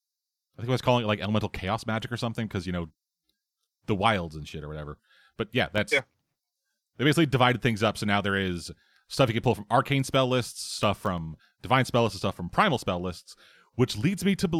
I think I was calling it like elemental chaos magic or something because you know the wilds and shit or whatever. But yeah, that's yeah. They basically divided things up. So now there is stuff you can pull from arcane spell lists, stuff from divine spell lists, stuff from primal spell lists, which leads me to